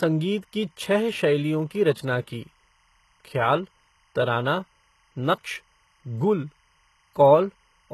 संगीत की छह शैलियों की रचना की ख्याल, तराना, नक्श, गुल, कौल